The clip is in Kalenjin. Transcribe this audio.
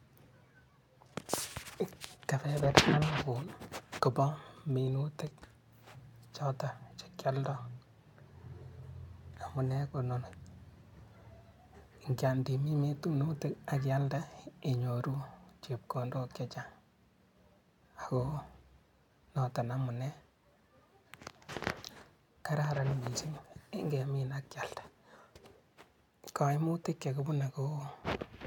Keberbertanin kobo minutik choto chekialdai, amune kononi, ngademine minutik akialde inyoru chepkondok chechang ak noto amune. Kararan kityo angemin ak kialda, kaimutik chekibune kou